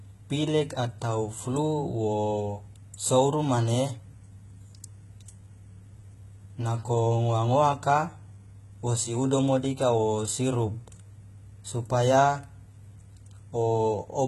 pilek atau flu wo souru mane nako ngoa ngoaka wosi udomo dika o sirup supaya oobat